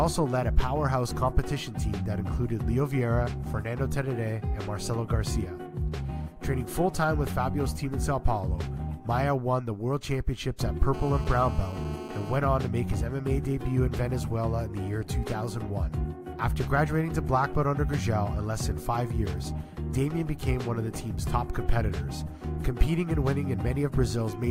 also led a powerhouse competition team that included Leo Vieira, Fernando Terere, and Marcelo Garcia. Training full time with Fabio's team in Sao Paulo, Maia won the world championships at purple and brown belt and went on to make his MMA debut in Venezuela in the year 2001. After graduating to black belt under Gurgel in less than five years, Demian became one of the team's top competitors, competing and winning in many of Brazil's